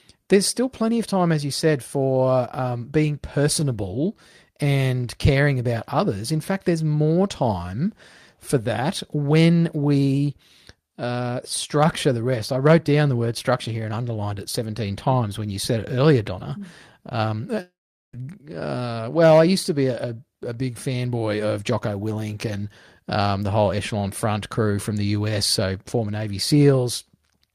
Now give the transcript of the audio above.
there's still plenty of time, as you said, for um, being personable and caring about others. In fact, there's more time for that when we uh, structure the rest. I wrote down the word structure here and underlined it 17 times when you said it earlier, Donna. Mm. Um, and big, uh, well, I used to be a, a big fanboy of Jocko Willink and um, the whole Echelon Front crew from the US, so former Navy SEALs.